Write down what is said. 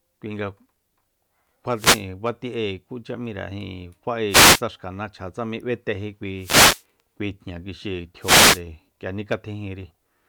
kui nga fa iji fati'e kucha m'íre iji kjua'e tsa xka nachja tsa mi b'eteji kui- kui jña kixi tjionde k'ia nikatjijínri